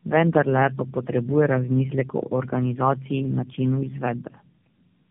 Vendarle pa potrebuje razmislek o organizaciji in načinu izvedbe.